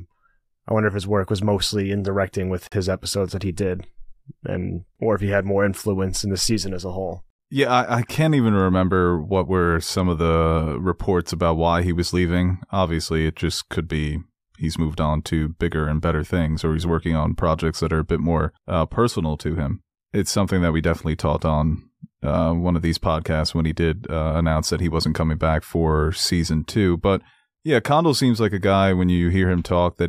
I wonder if his work was mostly in directing with his episodes that he did, and or if he had more influence in the season as a whole. Yeah, I, I, can't even remember what were some of the reports about why he was leaving. Obviously, it just could be he's moved on to bigger and better things, or he's working on projects that are a bit more uh, personal to him. It's something that we definitely taught on uh, one of these podcasts when he did uh, announce that he wasn't coming back for season two, but yeah, Condal seems like a guy when you hear him talk that